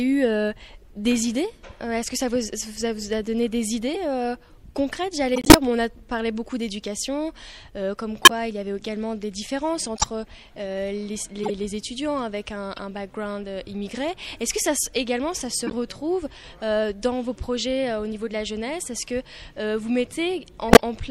eu des idées. Euh, est-ce que ça vous, a donné des idées euh, concrètes, j'allais dire. Bon, on a parlé beaucoup d'éducation, euh, comme quoi il y avait également des différences entre les, étudiants avec un, background immigré. Est-ce que ça également ça se retrouve dans vos projets au niveau de la jeunesse Est-ce que vous mettez en,